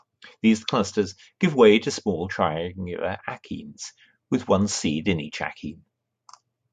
These clusters give way to small triangular achenes, with one seed in each achene.